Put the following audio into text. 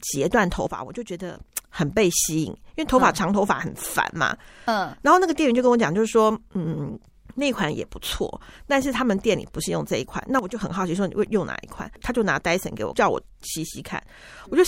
截断头发，我就觉得很被吸引。头发长，头发很烦嘛。嗯，然后那个店员就跟我讲，就是说，嗯，那款也不错，但是他们店里不是用这一款。那我就很好奇，说你会用哪一款？他就拿 Dyson 给我，叫我吸吸看。我就